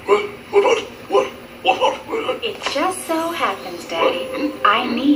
Just so happens, Daddy, I need